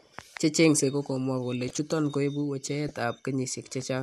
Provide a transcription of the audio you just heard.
Checheng'se kokokomwaa kole chuton koibu wecheet ab genisiek chechang'